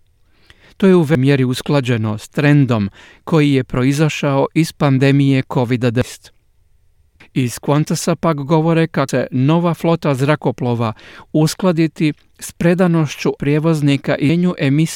To je u velikoj mjeri usklađeno s trendom koji je proizašao iz pandemije COVID-19. Iz Qantasa pak govore kako se nova flota zrakoplova uskladiti s predanošću prijevoznika i smanjenju emisije